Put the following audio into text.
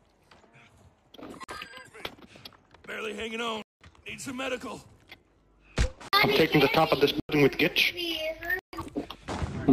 Barely hanging on. Need some medical. I'm taking the top of this building with Gitch. I'm